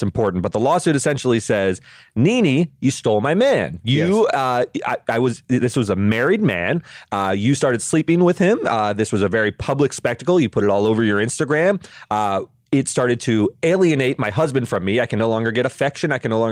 important. But the lawsuit essentially says, Nene, you stole my man. You, yes. uh, I, I, was, this was a married man. Uh, you started sleeping with him. Uh, this was a very public spectacle. You put it all over your Instagram. Uh, it started to alienate my husband from me. I can no longer get affection. I can no longer